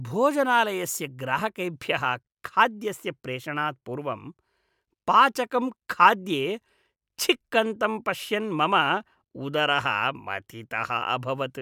भोजनालयस्य ग्राहकेभ्यः खाद्यस्य प्रेषणात् पूर्वं पाचकं खाद्ये छिक्कन्तं पश्यन् मम उदरः मथितः अभवत्।